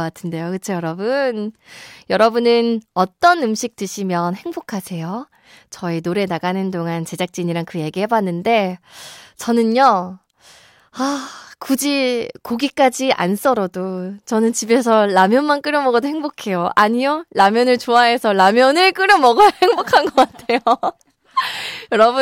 같은데요. 그쵸 여러분? 여러분은 어떤 음식 드시면 행복하세요? 저희 노래 나가는 동안 제작진이랑 그 얘기 해봤는데 저는요. 아, 굳이 고기까지 안 썰어도 저는 집에서 라면만 끓여 먹어도 행복해요. 아니요, 라면을 좋아해서 라면을 끓여 먹어야 행복한 것 같아요.